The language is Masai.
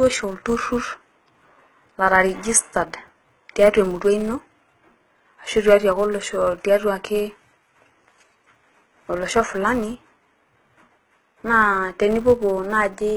oshi olturrur ora registered tiatua emurua ino ashu tiatua ake tiatua ake olosho fulani naa tenipuopuo naaji